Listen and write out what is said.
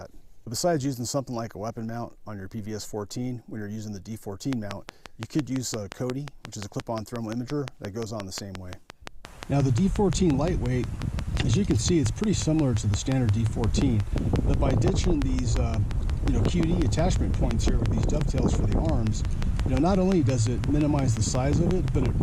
But besides using something like a weapon mount on your PVS-14, when you're using the D14 mount, you could use a COTI, which is a clip-on thermal imager that goes on the same way. Now the D14 lightweight, as you can see, it's pretty similar to the standard D14, but by ditching these, uh, you know, QD attachment points here with these dovetails for the arms, you know, not only does it minimize the size of it, but it